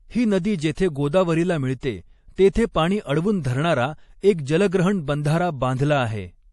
ही नदी जेथे गोदावरीला मिळते तेथे पाणी अडवून धरणारा एक जलग्रहण बंधारा बांधला आहे.